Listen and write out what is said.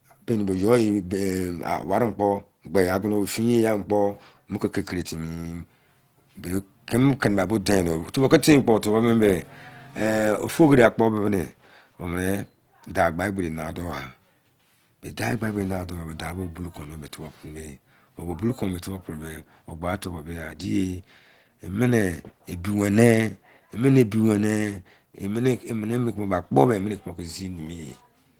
beni bo you yi wari mini kpo ayono bo you yi wari mini kpo ayono bo efua yi yai mo kpo mo ki kekerr timi be kimu keni bai bo dein do tubo kitin kpe tuboy bei mi me ofogori akpo bibi ni omini dau gba egberi na dougha be dau gba egberina dougja be dau be bo buluo kon no be tubou pri me o ba bufou kon a tubou pri me ogba tubuo be a di ye emono ebi wene emeni ebiwene mini emi kimi be mini be akpo be eni be tibi kizi nimieye